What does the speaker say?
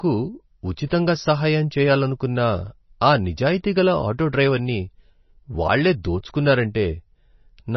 ఉచితంగా సహాయం చేయాలనుకున్న ఆ నిజాయితీగల ఆటో డ్రైవర్ని వాళ్ళే దోచుకున్నారంటే,